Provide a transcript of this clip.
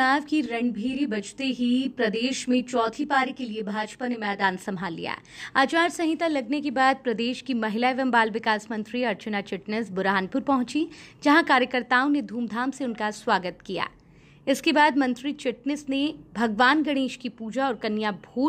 चुनाव की रणभेरी बजते ही प्रदेश में चौथी पारी के लिए भाजपा ने मैदान संभाल लिया आचार संहिता लगने के बाद प्रदेश की महिला एवं बाल विकास मंत्री अर्चना चिटनेस बुरहानपुर पहुंची जहां कार्यकर्ताओं ने धूमधाम से उनका स्वागत किया इसके बाद मंत्री चिटनेस ने भगवान गणेश की पूजा और कन्या भोज